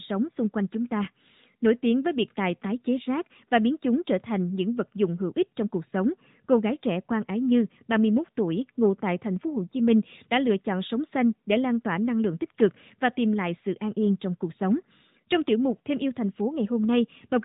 sống xung quanh chúng ta. Nổi tiếng với biệt tài tái chế rác và biến chúng trở thành những vật dụng hữu ích trong cuộc sống, cô gái trẻ Quang Ái Như, 31 tuổi, ngụ tại thành phố Hồ Chí Minh đã lựa chọn sống xanh để lan tỏa năng lượng tích cực và tìm lại sự an yên trong cuộc sống. Trong tiểu mục Thêm yêu thành phố ngày hôm nay, mời